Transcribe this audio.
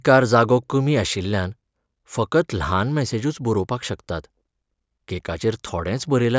केकार जागो कमी आशिल्ल्यान फकत ल्हान मॅसेजूच बरोवपाक शकतात. केकाचेर थोडेंच बरयल्यार